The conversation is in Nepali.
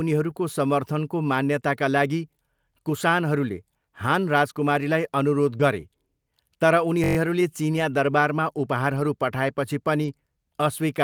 उनीहरूको समर्थनको मान्यताका लागि कुशानहरूले हान राजकुमारीलाई अनुरोध गरे तर उनीहरूले चिनियाँ दरबारमा उपहारहरू पठाएपछि पनि अस्वीकार